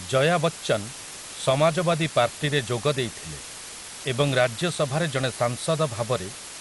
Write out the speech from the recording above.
ଜୟା ବଚ୍ଚନ୍ ସମାଜବାଦୀ ପାର୍ଟିରେ ଯୋଗ ଦେଇଥିଲେ ଏବଂ ରାଜ୍ୟସଭାରେ ଜଣେ ସାଂସଦ ଭାବରେ